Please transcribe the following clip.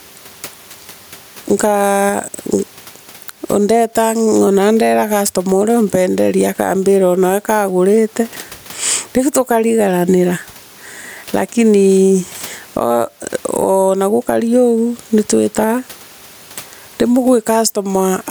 nkaa. nkaa. ndoeta o na ndeera customer urea umpeandene akaambira onawe kaagurite. riu tukariganagira. lakini oo nagukira oou. i twitaa. rimwe kwi customer.